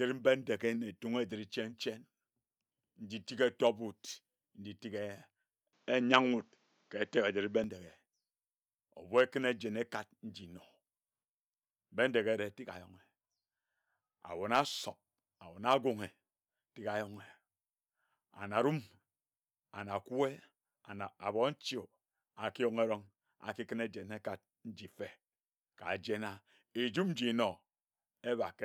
ejiri Bendeghe na etun ejiri chen nji tik etopid nji tik eyan uwud ka eteke ejiri Bendeghe ebu ekune ejene ekad nji nor Bendeghe ere tik ayonge awuna asop abona agunghe tik ayonge anarum anakuwe ana abon nchio aki yonge eron akikun ejen ekad nji mfe kajena ejum nji nor eba ka